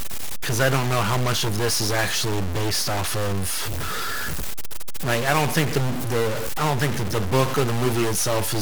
because I don't know how much of this is actually based off of. Like, I don't think the the I don't think that the book or the movie itself is